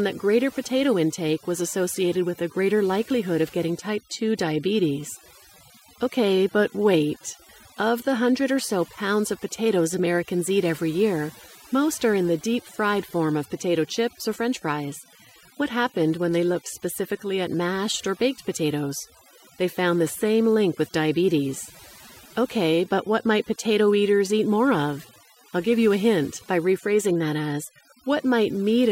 that greater potato intake was associated with a greater likelihood of getting type 2 diabetes. Okay, but wait. Of the hundred or so pounds of potatoes Americans eat every year, most are in the deep fried form of potato chips or french fries. What happened when they looked specifically at mashed or baked potatoes? They found the same link with diabetes. Okay, but what might potato eaters eat more of? I'll give you a hint by rephrasing that as what might meat